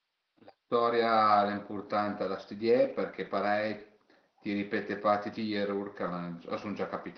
La storia al e ëmpurtanta da stüdié perché parei ti ripete pa tüti gl'erur ch'a sun già capità